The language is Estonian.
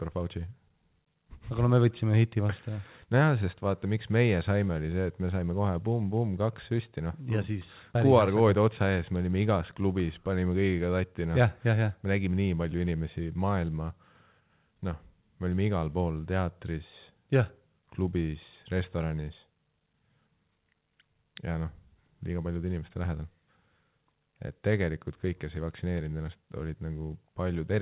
Fauci. aga no me võtsime hiti vastu, jah. nojah, sest vaata, miks meie saime, oli see, et me saime kohe pumm-pumm kaks süsti, noh. ja siis. QR-kood otsa ees, me olime igas klubis, panime kõigiga tatti, noh. me nägime nii palju inimesi maailma me olime igal pool, teatris yeah., klubis, restoranis. ja noh, liiga paljude inimeste lähedal. et tegelikult kõik, kes ei vaktsineerinud ennast, olid nagu palju